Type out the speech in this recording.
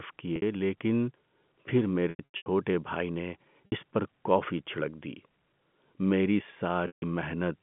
کئے لیکن پھر میرے چھوٹے بھائی نے اس پر کافی چھڑک دی۔ میری ساری محنت